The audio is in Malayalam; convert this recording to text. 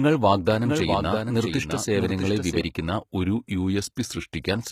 നിങ്ങൾ വാഗ്ദാനം ചെയ്യുന്ന നിർദ്ദിഷ്ട സേവനങ്ങളെ വിവരിക്കുന്ന ഒരു യുഎസ്പി സൃഷ്ടിക്കാൻ